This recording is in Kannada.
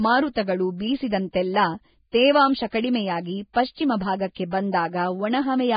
ಮಾರುತಗಳು ಬೀಸಿದಂತೆಲ್ಲಾ ತೇವಾಂಶ ಕಡಿಮೆಯಾಗಿ ಪಶ್ಚಿಮಭಾಗಕ್ಕೆ ಬಂದಾಗ ಒಣಹವೆಯಾಗುತ್ತದೆ.